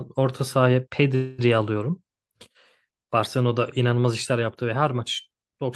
orta sahaya Pedri'yi alıyorum. Barcelona'da inanılmaz işler yaptı ve her maç 90